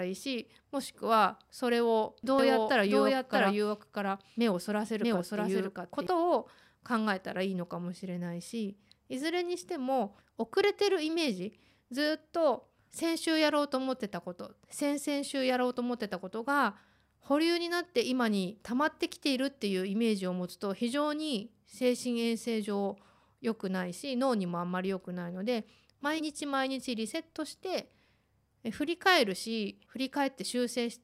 いいしもしくはそれをどうやったら誘惑から目をそらせるかっていうことを考えたらいいのかもしれないしいずれにしても遅れてるイメージずっと先週やろうと思ってたこと先々週やろうと思ってたことが保留になって今に溜まってきているっていうイメージを持つと非常に精神衛生上良くないし脳にもあんまり良くないので毎日毎日リセットして振り返るし振り返って修正し